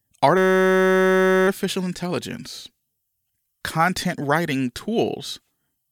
artificial intelligence content writing tools